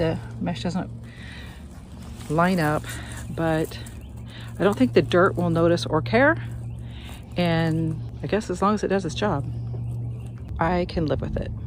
the mesh doesn't line up, but I don't think the dirt will notice or care. And I guess as long as it does its job, I can live with it.